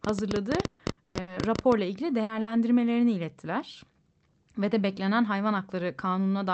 hazırladığı e, raporla ilgili değerlendirmelerini ilettiler. Ve de beklenen hayvan hakları kanununa